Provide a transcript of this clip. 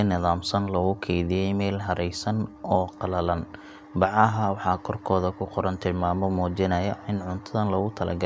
nidaamsan loogu keydiyay meel haraysan oo qalalan. Bacaha waxaa korkooda ku qoran tilmaamo muujinaya in cuntadan loogu talagalay